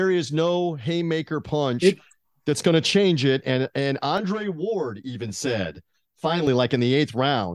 there is no haymaker punch it, that's going to change it. And and Andre Ward even said finally, like in the eighth round,